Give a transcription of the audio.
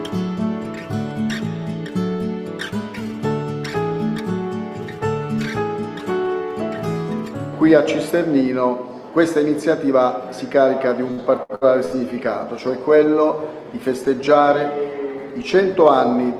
Qui a Cisternino questa iniziativa si carica di un particolare significato, cioè quello di festeggiare i cento anni